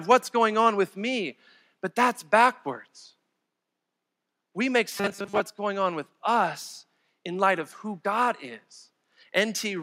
of what's going on with me? But that's backwards. We make sense of what's going on with us in light of who God is. N.T.